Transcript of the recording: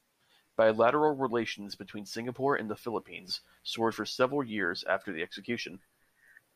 Bilateral relations between Singapore and the Philippines soured for several years after the execution.